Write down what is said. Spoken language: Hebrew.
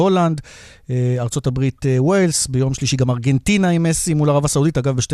הולנד, אה, ארה"ב, אה, ווילס. ביום שלישי גם ארגנטינה עם מסי מול ערב הסעודית, אגב,